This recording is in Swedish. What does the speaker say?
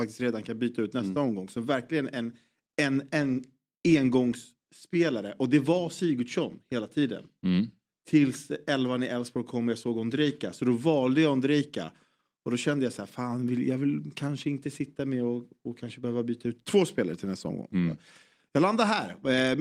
faktiskt redan kan byta ut nästa mm. omgång. Så verkligen en, en, en engångsspelare och det var Sigurdsson hela tiden. Mm. Tills elvan i Elfsborg kom och jag såg Ondrejka så då valde jag Ondrejka. Och då kände jag så här, fan vill, jag vill kanske inte sitta med och, och kanske behöva byta ut två spelare till nästa omgång. Mm. Jag landar här, eh,